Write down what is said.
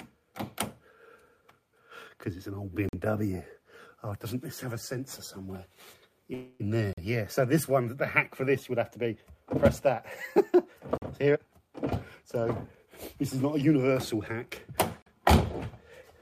because it's an old BMW. Oh, doesn't this have a sensor somewhere in there? Yeah, so this one, the hack for this would have to be press that. Hear it? So this is not a universal hack,